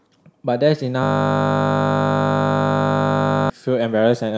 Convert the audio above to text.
but there is enough feel embarrassed and